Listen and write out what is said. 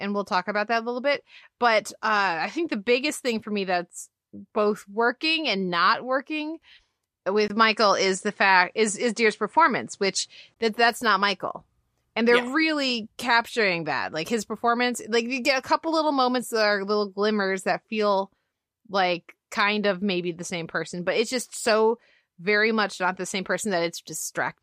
and we'll talk about that a little bit. But uh, I think the biggest thing for me that's both working and not working with Michael is the fact is is Dier's performance, which that that's not Michael. And they're yeah. really capturing that. Like his performance, like you get a couple little moments that are little glimmers that feel like kind of maybe the same person, but it's just so very much not the same person that it's distracting